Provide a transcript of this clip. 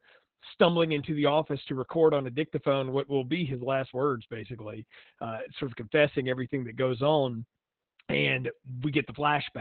stumbling into the office to record on a dictaphone what will be his last words, basically, uh, sort of confessing everything that goes on and we get the flashback